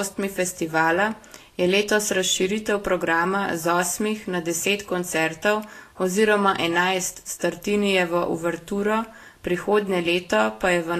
novostmi festivala je letos razširitev programa z osmih na deset koncertov oziroma enajst s Tartinijevo uverturo, prihodnje leto pa je v